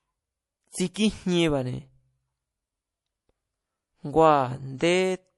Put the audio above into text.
tsikíjienba̱ne̱ ngua̱ a̱ndé